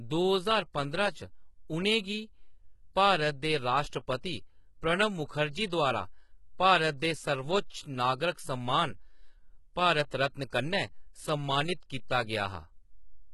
दो ज्हार पंदरां च, उʼनें गी भारत दे राष्ट्रपति प्रणब मुखर्जी द्वारा भारत दे सर्वोच्च नागरक सम्मान, भारत रत्न कन्नै सम्मानित कीता गेआ हा।